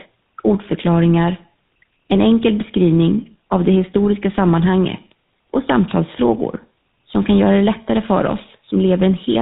ordförklaringar, en enkel beskrivning av det historiska sammanhanget och samtalsfrågor som kan göra det lättare för oss som lever en helt